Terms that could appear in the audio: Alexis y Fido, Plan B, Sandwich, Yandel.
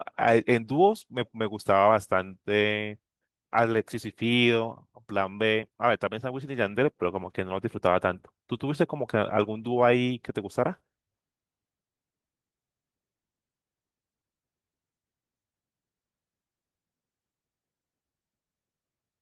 a- en dúos me, me gustaba bastante Alexis y Fido, Plan B, a ver, también Sandwich y Yandel, pero como que no los disfrutaba tanto. ¿Tú tuviste como que algún dúo ahí que te gustara?